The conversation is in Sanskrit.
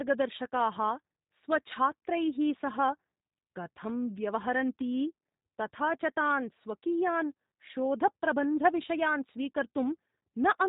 मार्गदर्शकाः स्वछात्रैः सह कथं व्यवहरन्ति, तथा च तान् स्वकीयान् शोधप्रबन्धविषयान् स्वीकर्तुं न